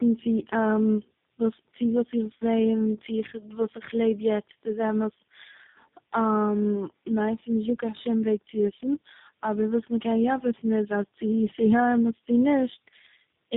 צו וואס- צו וואס איך זעה אים טוה איך וואס איך לעב יעצט איז אמת, ניין, ס'איז נישטא קיין שום וועגן צו וויסן, אבער וואס מ'קען יא וויסן איז אז צו ס'איז אמת צו נישט,